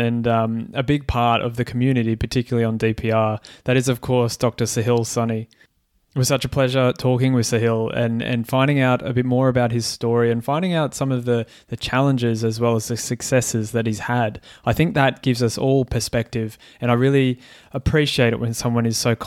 and um, a big part of the community, particularly on DPR. That is, of course, Dr. Sahil Soni. It was such a pleasure talking with Sahil and, and finding out a bit more about his story and finding out some of the, the challenges as well as the successes that he's had. I think that gives us all perspective, and I really appreciate it when someone is so